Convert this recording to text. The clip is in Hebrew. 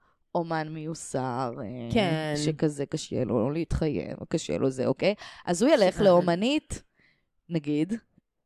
אומן מיוסר, אמ, כן. שכזה קשה לו להתחייב, קשה לו זה, אוקיי? אז הוא ילך כן. לאומנית, נגיד,